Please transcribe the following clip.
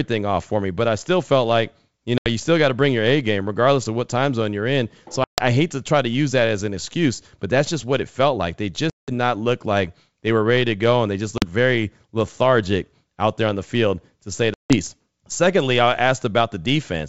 everything off for me. But I still felt like, you you still got to bring your A game regardless of what time zone you're in. So I, hate to try to use that as an excuse, but that's just what it felt like. They just not look like they were ready to go and they just looked very lethargic out there on the field, to say the least. Secondly, I asked about the defense